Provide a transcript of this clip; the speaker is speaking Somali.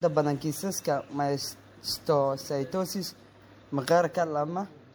Inta badan kiisaska mastocytosis maqaarka lama